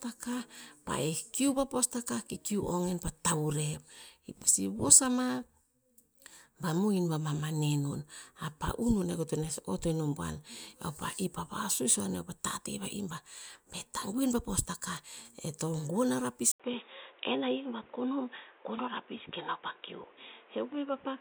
postakah, pa eh kiu pa postakah, ki kiu ong en pa tavurev. I pasi vos ama, ba mohin vamamane non. A pa'un bone koto nes ot ho inoboan. ipa vasuis o anio pate va i bah, be tanguin pa postakah e to go a rapis peh, en ahik bat konom, go o rapis ke no pa kiu. E voe vapa